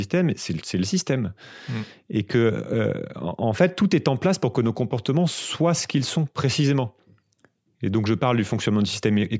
système, c'est le système. Mm. Et que, euh, en fait, tout est en place pour que nos comportements soient ce qu'ils sont précisément. Et donc je parle du fonctionnement du système